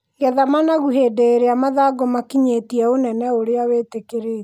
Getha managu hĩndĩ ĩrĩa mathangũ makinyĩtie ũnene ũrĩa wĩtĩkĩrĩtio.